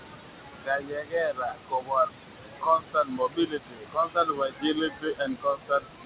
Kayekera kobor ("Constant Mobility, Constant Vigility and Constant